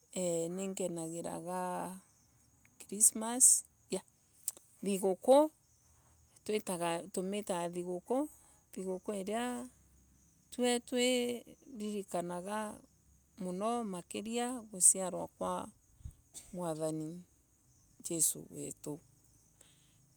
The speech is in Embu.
ningenagira krismas Iya Thiguku. Tumitaga thiguku iria tue turirikanaga muno makiria. guciarwa kwa mwathani jesu wetu